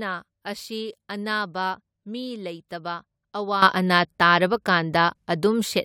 ꯑꯁꯤ ꯑꯅꯥꯕ, ꯃꯤ ꯂꯩꯇꯕ, ꯑꯋꯥ ꯑꯅꯥ ꯇꯥꯔꯕꯀꯥꯟꯗ ꯑꯗꯨꯝ